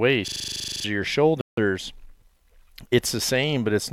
waist. to your shoulders, it's the same, but it's